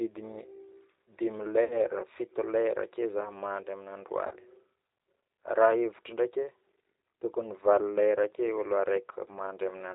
5lera, 7lera zaho mandry amin'ny androaligny, raha ny hevitro ndraiky e tokoly 8lera ake ôlo araiky mandry amin'ny